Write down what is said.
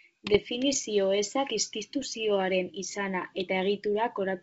Definizio ezak instituzioaren izana eta egitura